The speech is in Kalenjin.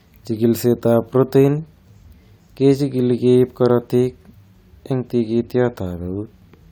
Chigilisietab protein kechigili keib korotik en tikitiot ab eut.